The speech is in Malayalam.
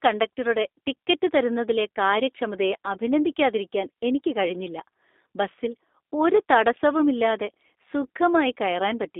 കണ്ടക്ടറുടെ ടിക്കറ്റ് തരുന്നതിലെ കാര്യക്ഷമതയെ അഭിനന്ദിക്കാതിരിക്കാൻ എനിക്ക് കഴിഞ്ഞില്ല. ബസിൽ ഒരു തടസ്സവുമില്ലാതെ സുഖമായി കയറാൻ പറ്റി.